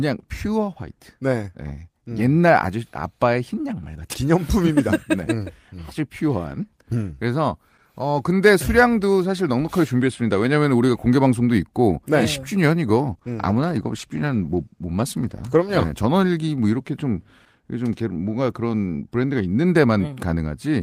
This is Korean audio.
퓨어 화이트. 네. 네. 음. 옛날 아주 아빠의 흰 양말 같은 기념품입니다. 네. 네. 음, 음. 아주 퓨어한. 음. 그래서 어 근데 수량도 사실 넉넉하게 준비했습니다. 왜냐하면 우리가 공개 방송도 있고 네. 10주년 이거 음. 아무나 이거 10주년 못, 못 맞습니다. 그럼요. 네, 전원일기 뭐 이렇게 좀 좀 뭔가 그런 브랜드가 있는데만 음. 가능하지